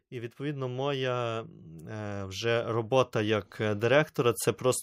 І, відповідно, моя вже робота як директора це просто